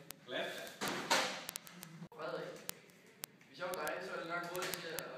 Glad Frederik, hvis jeg var dig, så er det nok råd til at